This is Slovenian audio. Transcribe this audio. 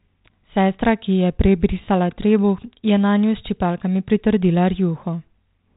Sestra, ki ji je prej brisala trebuh, je nanju s ščipalkami pritrdila rjuho.